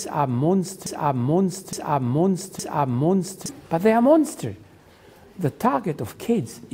but they are monster. The target of kids